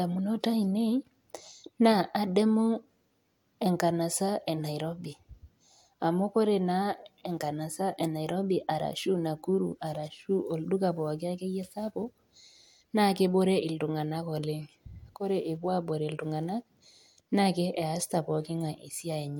indamunot aainei, naa adamu enkanasa e Nairobi, amu Kore naa enkanasa e Nairobi arashu e Nakuru arashu olduka ake iyie pooki saapuk naa kebore iltung'ana oleng', Kore epuo aabore iltung'ana naake easita pookin ngai esiai enye,